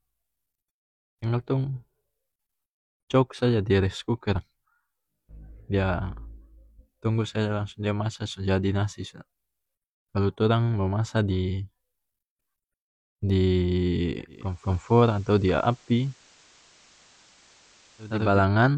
tinggal tong cok saja di reskuker yaa tunggu saja langsung dia masa so jadi nasi suda kalu torang momasa di di-di komfor atau di api taru di balangan